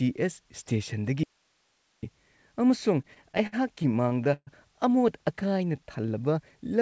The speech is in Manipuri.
ꯇꯤ. ꯑꯦꯁ. ꯁ꯭ꯇꯦꯁꯟꯗꯒꯤ ꯑꯃꯁꯨꯡ ꯑꯩꯍꯥꯛꯀꯤ ꯃꯥꯡꯗ ꯑꯃꯣꯠ-ꯑꯀꯥꯏꯅ ꯊꯜꯂꯕ